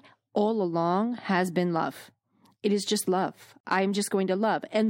all along has been love it is just love. I'm just going to love. And